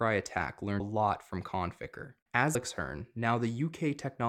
attack learned lot from Conficker. As Alex Hern, now the UK technology